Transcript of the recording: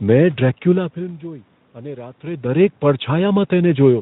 મેં ડ્રેક્યુલા ફિલ્મ જોઈ અને રાત્રે દરેક પડછાયામાં તેને જોયો.